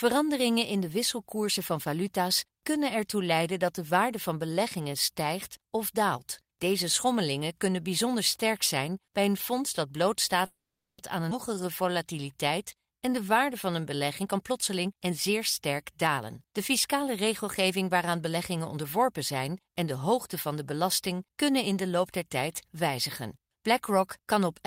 Veranderingen in de wisselkoersen van valuta's kunnen ertoe leiden dat de waarde van beleggingen stijgt of daalt. Deze schommelingen kunnen bijzonder sterk zijn bij een fonds dat blootstaat aan een hogere volatiliteit en de waarde van een belegging kan plotseling en zeer sterk dalen. De fiscale regelgeving waaraan beleggingen onderworpen zijn en de hoogte van de belasting kunnen in de loop der tijd wijzigen. BlackRock kan op